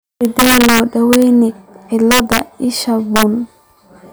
Sidee loo daweyaa cillada isha bunni?